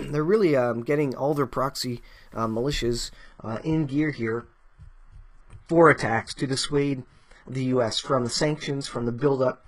they're really um, getting all their proxy uh, militias uh, in gear here for attacks to dissuade the U.S. from the sanctions, from the buildup,